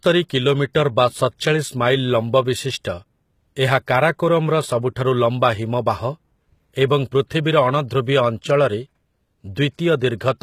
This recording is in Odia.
କିଲୋମିଟର ବା ସତଚାଳିଶ ମାଇଲ୍ ଲମ୍ବବିଶିଷ୍ଟ, ଏହା କାରାକୋରମ୍‌ର ସବୁଠାରୁ ଲମ୍ବା ହିମବାହ ଏବଂ ପୃଥିବୀର ଅଣଧୃବୀୟ ଅଞ୍ଚଳରେ ଦ୍ୱିତୀୟ ଦୀର୍ଘତମ